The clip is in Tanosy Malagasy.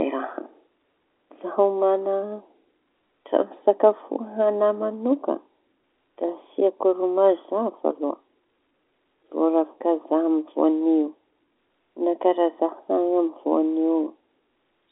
raha. Zaho maña traño fisakafoaña añahy mañokana da asïako ro mazava, vao ravi-kaja amin'ny voanio na